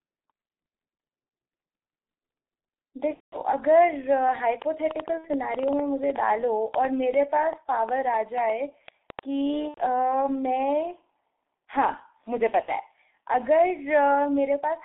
देखो अगर hypothetical scenario में मुझे डालो और मेरे पास पावर आ जाए कि अ, मैं हाँ मुझे पता है अगर अ, मेरे पास